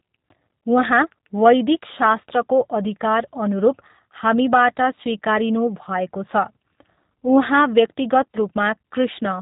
उहाँ वैदिक शास्त्रको अधिकार अनुरुप हामीबाट स्वीकारिनुभएको छ, उहाँ व्यक्तिगत रुपमा कृष्ण